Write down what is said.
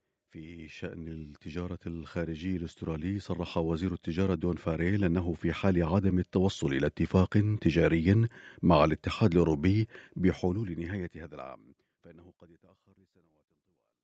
في شأن التجارة الخارجي الاسترالي صرح وزير التجارة دون فاريل أنه في حال عدم التوصل إلى اتفاق تجاري مع الاتحاد الأوروبي بحلول نهاية هذا العام فإنه قد يتأخر لسنوات طوال